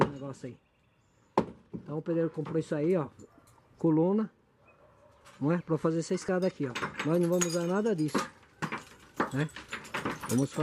o negócio aí. Então o pedreiro comprou isso aí, ó, coluna, não é? Pra fazer essa escada aqui, ó nós não vamos usar nada disso, né? Vamos